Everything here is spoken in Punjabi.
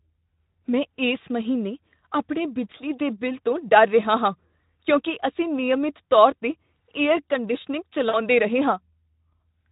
ਮੈਂ ਇਸ ਮਹੀਨੇ ਆਪਣੇ ਬਿਜਲੀ ਦੇ ਬਿੱਲ ਤੋਂ ਡਰ ਰਿਹਾ ਹਾਂ, ਕਿਉਂਕਿ ਅਸੀਂ ਨਿਯਮਿਤ ਤੌਰ 'ਤੇ ਏਅਰ ਕੰਡੀਸ਼ਨਿੰਗ ਚੱਲਾਉਂਦੇ ਰਹੇ ਹਾਂ।